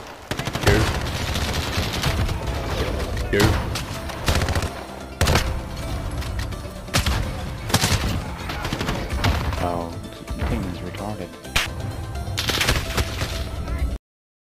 Go. Oh, this thing is retarded.